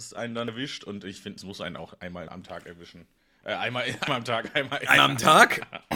es einen dann erwischt. Und ich finde, es muss einen auch einmal am Tag erwischen. Äh, einmal, einmal am Tag, einmal. Einmal am Tag?